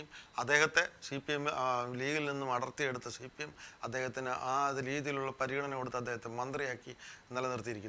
അദ്ദേഹത്തെ C P M ലീഗിൽ നിന്നും അടർത്തിയെടുത്ത സി പി എം അദ്ദേഹത്തിന് ആ രീതിയിലുള്ള പരിഗണന കൊടുത്ത് അദ്ദേഹത്തെ മന്ത്രിയാക്കി നിലനിർത്തിയിരിക്കുന്നത്